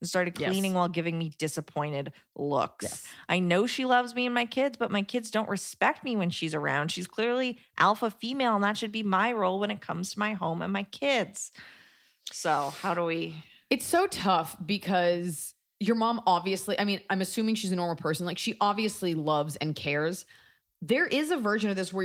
and started cleaning yes. while giving me disappointed looks. Yes. I know she loves me and my kids, but my kids don't respect me when she's around. She's clearly alpha female, and that should be my role when it comes to my home and my kids. So, how do we it's so tough because your mom obviously, I mean, I'm assuming she's a normal person. Like she obviously loves and cares. There is a version of this where